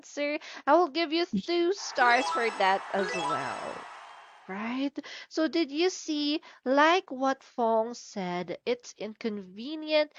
answer. I will give you two stars for that as well, right? So, did you see, like what Fong said, it's inconvenient